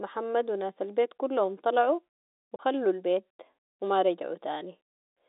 محمد وناس البيت كلهم طلعوا وخلوا البيت وما رجعوا تاني